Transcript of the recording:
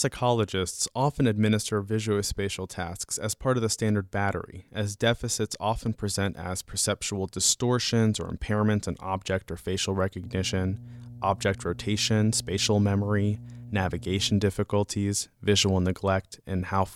Neuropsychologists often administer visuospatial tasks as part of the standard battery, as deficits often present as perceptual distortions or impairments in object or facial recognition, object rotation, spatial memory, navigation difficulties, visual neglect, and how